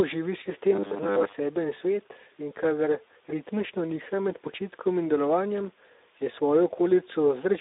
živi sistem zaznava sebe in svet, in kadar ritmično niha med počitkom in delovanjem, je s svojo okolico v